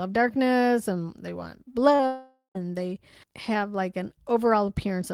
love darkness and they want blood, and they have like an overall appearance